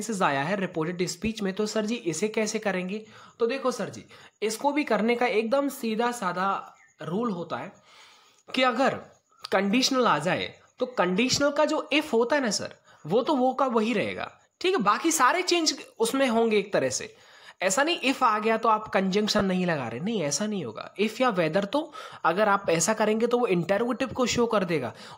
आया है reported speech में तो सर जी इसे कैसे करेंगे तो देखो सर जी इसको भी करने का एकदम सीधा साधा रूल होता है कि अगर कंडीशनल आ जाए तो कंडीशनल का जो इफ़ होता है ना सर वो तो वो का वही रहेगा ठीक है बाकी सारे चेंज उसमें होंगे एक तरह से ऐसा नहीं इफ़ आ गया तो आप कंजंक्शन नहीं लगा रहे नहीं ऐसा नहीं होगा इफ़ या वेदर तो अगर आप ऐसा करेंगे तो वो इंटेरोगेटिव को शो कर देगा